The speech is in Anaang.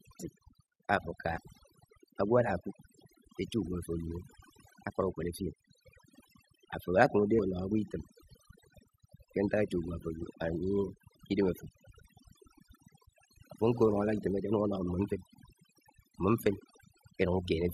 áfo ákáhá, ágwo álúkúd. Eti úgwém áfó akémé íde ágwo̱ ánọhọ agwọ item̃ ké nták éti ugwém áfo, alúhọ. Áyiené ké idém áfọ, áfọ ṉho̱ ánún álád itóm áde ánún ano mbon nfen, mbon fén enún, úke̱ṉe